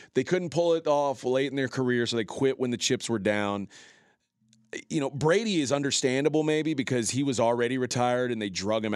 they couldn't pull it off late in their career, so they quit when the chips were down you know, Brady is understandable maybe because he was already retired and they drug him